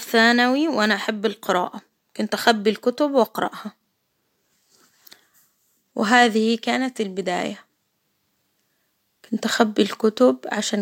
في ثانوي وأنا أحب القراءة، كنت أخبي الكتب وأقرأها، وهذه كانت البداية، كنت أخبي الكتب عشان